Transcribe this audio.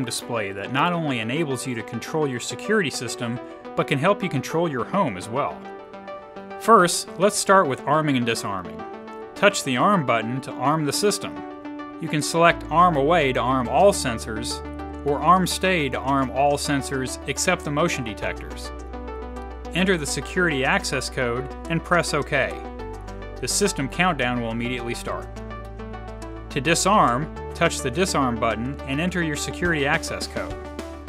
display that not only enables you to control your security system, but can help you control your home as well. First, let's start with arming and disarming. Touch the arm button to arm the system. You can select arm away to arm all sensors, or arm stay to arm all sensors except the motion detectors. Enter the security access code and press OK. The system countdown will immediately start. To disarm, touch the disarm button and enter your security access code.